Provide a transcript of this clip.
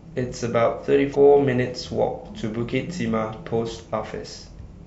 It's about thirty four minutes' Walk to Bukit Timah Post Office